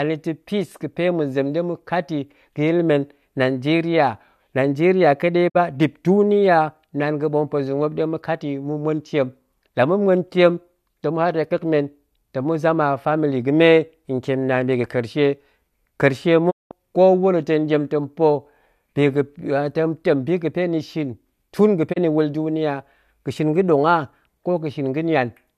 peace ga̱pe ma̱zem ɗe ma̱kat yi ga̱yil men nanjeriya, nanjeriya kaɗai ba dip duniya naan ga̱ bom puezung muop ɗe ma̱kat yi ma̱ muen ntiem la ma̱ muen ntiem to̱ma̱ haɗa. kek men, ta̱ ma̱ zama family ga̱me ntiem naan dega̱ karce, karce muk ko wuro ta̱ ɗiem ta̱ pa̱ biga̱, tong tem bi ga̱pe ni shin tun gạpe ni wul duniya, ga̱shin ga̱ɗong a ko ga̱shin ga̱nian,